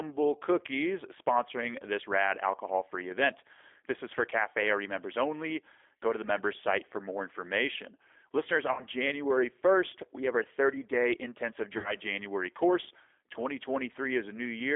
Crumbl Cookies sponsoring this rad alcohol free event. This is for Cafe RE members only. Go to the members site for more information. Listeners, on January 1st, we have our 30 day intensive dry January course. 2023 is a new year.